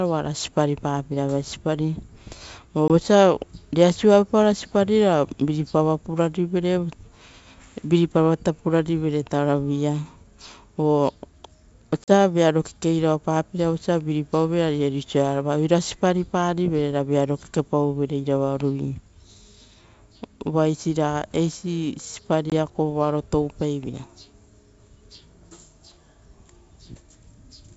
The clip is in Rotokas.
oara siparipa pe aveia sipari ara, vosa reasili avepa sipari ra viripato pura rivere ora via, osa vearo kekei rao pa peira osa oira viriparivere. Ari vosa oira siparipari vere ra vearo kekepau vere, eira va orui, uva eisi sipari kovoaro toupai veira.